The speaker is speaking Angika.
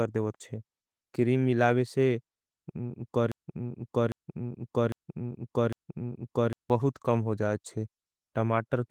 कर देवाच्छे क्रीम मिलावेशे। करी बहुत कम हो जाएच्छे। टमाटर